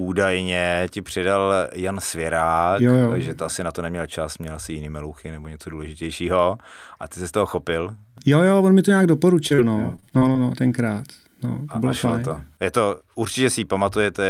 údajně ti předal Jan Svěrák, jo, jo. že to asi na to neměl čas, měl asi jiný meluchy nebo něco důležitějšího a ty se z toho chopil. Jo, jo, on mi to nějak doporučil, no, no, no, no tenkrát. No, to a bylo fajn. to. Je to, určitě si ji pamatujete,